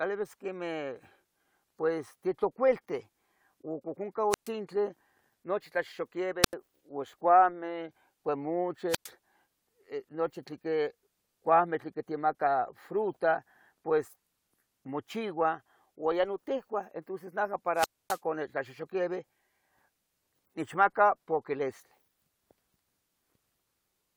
tlalibis quemeh pues titlaocuilti, ucuc onca gutzintli, nochi tlaxoxoquebi, uaxcoameh, cuemochitl, nochi tli couameh tli que te maca fruta, pues mochiua ua yeh nun tihcua, entunces naha para cuano tlaxoxoquebi nechmaca poquilistleh